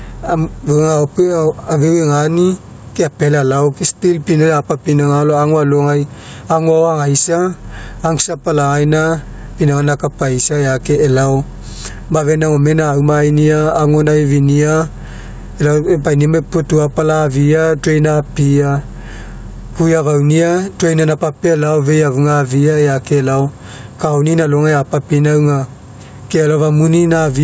afeu egaina ke apealai alao ke still apinauga gaina apa apinauga alao ago alogai ago ao agaisa uncs apalagaina pinauga gaina akapaisa eake elao mafe gain gome agaumainia ago gaina aifinia epainimai puo tuapala afia drain apia kui afaunia drain gaina ap apia elao fei afuga afia eake elao. Kaoni gaina alogai apa apinauga ke alao famuni ina afi'i